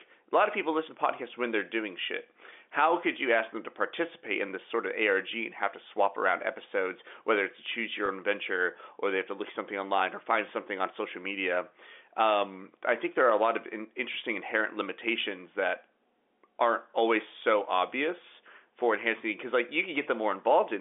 a lot of people listen to podcasts when they're doing shit how could you ask them to participate in this sort of arg and have to swap around episodes whether it's choose your own adventure or they have to look something online or find something on social media um, i think there are a lot of in- interesting inherent limitations that aren't always so obvious for enhancing because like you could get them more involved in